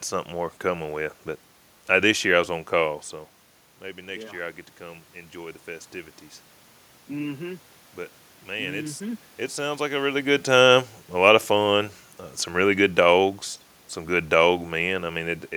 something more coming with. But I, uh, this year I was on call, so maybe next yeah. year I get to come enjoy the festivities. Mm-hmm. But man, mm-hmm. it's it sounds like a really good time, a lot of fun, uh, some really good dogs, some good dog men. I mean, it